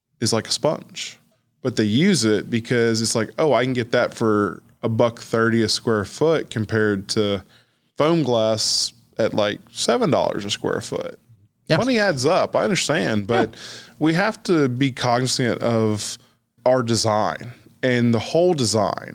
is like a sponge but they use it because it's like, oh, I can get that for a buck thirty a square foot compared to foam glass at like seven dollars a square foot. Yeah. Money adds up. I understand, but yeah. we have to be cognizant of our design and the whole design.